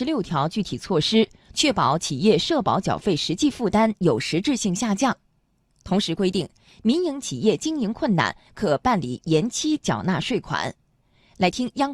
六条具体措施，确保企业社保缴费实际负担有实质性下降。同时规定，民营企业经营困难可办理延期缴纳税款。来听央